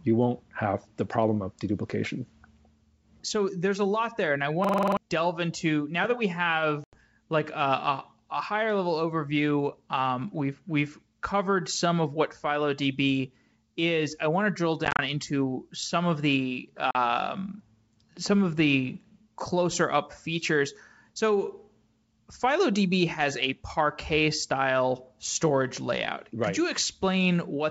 you won't have the problem of deduplication so there's a lot there, and I want delve into now that we have like a, a, a higher level overview. Um, we've we've covered some of what FiloDB is. I want to drill down into some of the um, some of the closer up features. So FiloDB has a Parquet style storage layout. Right. Could you explain what